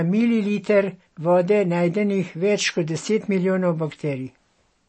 mililiter vode najdenih več kot deset milijonov bakterij.